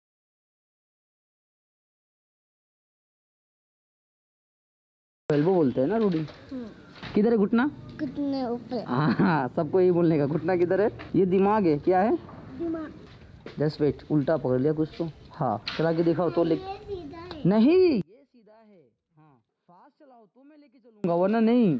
Elbow बोलते हैं ना रूडी हम्म। किधर है घुटना कितने ऊपर हाँ सबको यही बोलने का घुटना किधर है ये दिमाग है क्या है दिमाग जस्ट वेट उल्टा पकड़ लिया कुछ तो हाँ चला के दिखाओ तो लिख नहीं ये सीधा है हाँ फास्ट चलाओ तो मैं लेके चलूंगा वरना नहीं